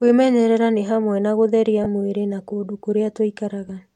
Kwĩmenyerera nĩ hamwe na gũtheria mwĩrĩ na kũndũ kũrĩa tũikaraga.